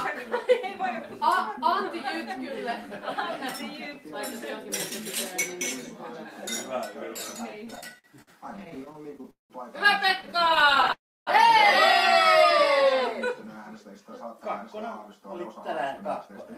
ei voi Antti Jytkylle. Antti Jytkylle. Niinku Hyvä, Pekka! Ainakin Hyvä Pekka! Kakkonen oli tänään kakkonen.